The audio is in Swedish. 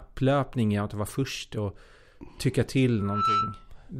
kapplöpning i att vara först och tycka till någonting. Det